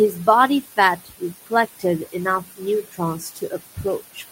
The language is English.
His body fat reflected enough neutrons to approach